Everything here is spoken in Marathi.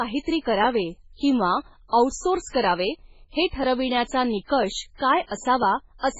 काहीतरी करावे किंवा आउटसोर्स करावे हे ठरविण्याचा निकष काय असावा असे